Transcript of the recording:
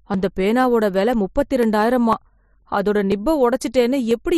அந்தப் பேனாவோட விலை முப்பத்தி ரெண்டாயிரமாம். அதோட நிப்ப உடைச்சிட்டேன்னு எப்படி